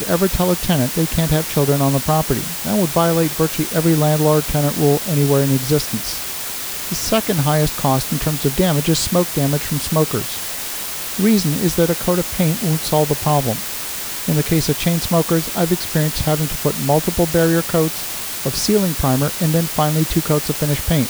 ever tell a tenant they can't have children on the property. That would violate virtually every landlord tenant rule anywhere in existence. The second highest cost in terms of damage is smoke damage from smokers. Reason is that a coat of paint won't solve the problem. In the case of chain smokers, I've experienced having to put multiple barrier coats of sealing primer and then finally two coats of finished paint.